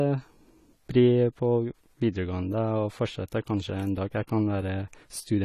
bli på vi videregående og fortsette, kanskje en dag jeg kan være